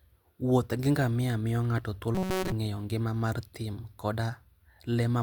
Wuoth gi ngamia miyo ng'ato thuolo mar ng'eyo ngima mar thim koda le